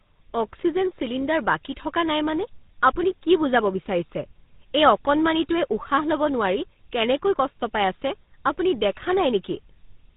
Oxygen cylinder বাকী থকা নাই মানে আপুনি কি বুজাব বিচাৰিছে? এই অকণমানিটোৱে উশাহ ল'ব নোৱাৰি কেনেকৈ কষ্ট পাই আছে আপুনি দেখা নাই নেকি?